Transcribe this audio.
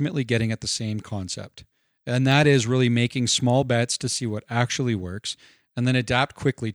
getting at the same concept. And that is really making small bets to see what actually works and then adapt quickly